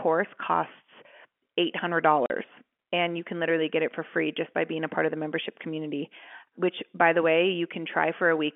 course costs $800 and you can literally get it for free just by being a part of the membership community which by the way you can try for a week